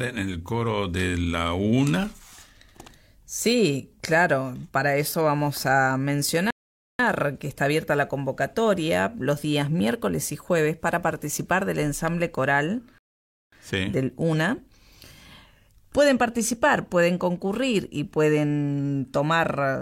en el coro de la una. Sí, claro, para eso vamos a mencionar que está abierta la convocatoria los días miércoles y jueves para participar del ensamble coral del UNA. Pueden participar, pueden concurrir y pueden tomar,